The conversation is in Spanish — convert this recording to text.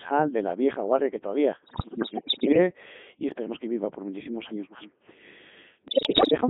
de la vieja guardia que todavía afortunadamente vive y esperemos que viva por muchísimos años más. Eh, dejamos